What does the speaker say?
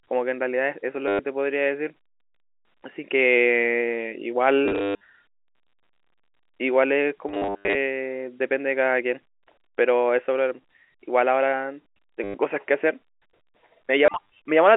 como que en realidad es- eso es lo te podría decir. Así que igual, igual es como que depende de cada quien. Pero eso, bro, igual ahora tengo cosas que hacer. Me llamó, me llamó la